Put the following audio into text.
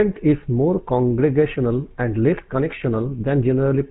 is more congregational and less connectional than generally